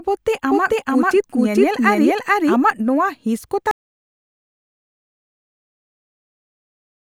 ᱵᱟᱵᱚᱫᱛᱮ ᱟᱢᱟᱜ ᱠᱩᱪᱤᱛ ᱧᱮᱧᱮᱞ ᱟᱹᱨᱤ ᱟᱢᱟᱜ ᱱᱚᱶᱟ ᱦᱤᱸᱥ ᱠᱚ